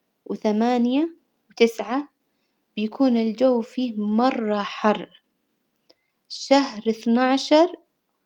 وثمانية وتسعة بيكون الجو فيه مرة حر، شهر اثنا عشر